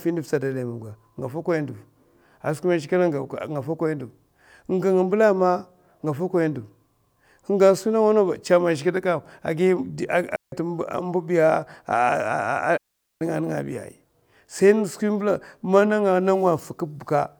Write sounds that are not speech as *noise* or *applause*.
azbi, a skwi man zhigilè a ngau nga fokoy nduv, nga gudasa ba nga fokon nduv chaman skwi zhigilè agata skwi m'bi biya a nènga abi ay, agana *hesitation* a nènga abi sa skwi m'bèla